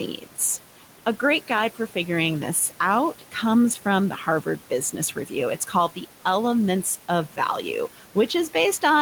needs? A great guide for figuring this out comes from the Harvard Business Review. It's called The Elements of Value, which is based on,